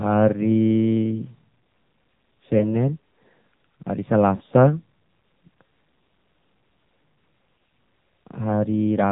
Hari senen hari salasa hari